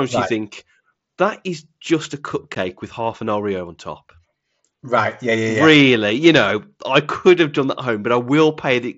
right. you think that is just a cupcake with half an Oreo on top. Right. Yeah, yeah. Yeah. Really, you know, I could have done that at home, but I will pay the